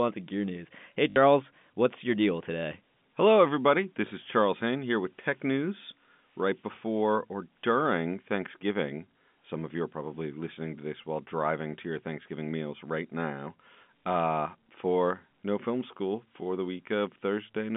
on to gear news. Hey, Charles, what's your deal today? Hello, everybody. This is Charles Haine here with Tech News. Right before or during Thanksgiving, some of you are probably listening to this while driving to your Thanksgiving meals right now. Uh, for No Film School for the week of Thursday,